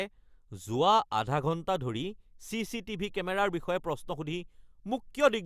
যোৱা আধা ঘণ্টা ধৰি চি.চি.টি.ভি. কেমেৰাৰ বিষয়ে প্ৰশ্ন সুধি মোক কিয়